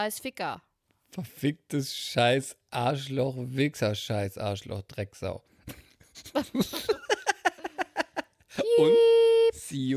Scheißficker. Verficktes Scheiß Arschloch, Wichser Scheiß Arschloch, Drecksau. Und see you